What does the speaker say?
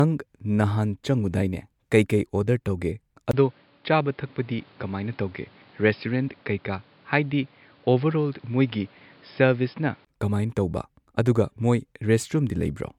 ꯅꯪ ꯅꯍꯥꯟ ꯆꯪꯉꯨꯗꯥꯏꯅꯦ ꯀꯩ ꯀꯩ ꯑꯣꯔꯗꯔ ꯇꯧꯒꯦ ꯑꯗꯣ ꯆꯥꯕ ꯊꯛꯄꯗꯤ ꯀꯃꯥꯏꯅ ꯇꯧꯒꯦ ꯔꯦꯁꯇꯨꯔꯦꯟꯠ ꯀꯩ ꯀꯥ ꯍꯥꯏꯗꯤ ꯑꯣꯚꯔꯑꯣꯜ ꯃꯣꯏꯒꯤ ꯁꯔꯚꯤꯁꯅ ꯀꯃꯥꯢꯟꯁꯔꯕꯤꯁꯅ ꯀꯃꯥꯏ ꯇꯧꯕ ꯑꯗꯨꯒ ꯃꯣꯏ ꯔꯦꯁꯔꯨꯝꯗꯤ ꯂꯩꯕ꯭ꯔꯣ